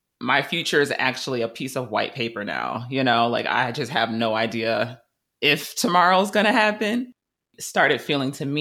my future is actually a piece of white paper now. You know, like I just have no idea if tomorrow's gonna happen. It started feeling to